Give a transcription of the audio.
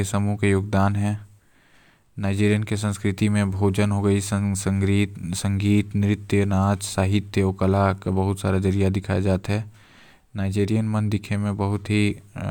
संगीत ल कोनो कोनो जगह म फॉलो